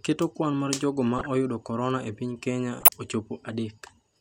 keto kwan mar jogo ma oyudo korona e piny Kenya ochopo adek.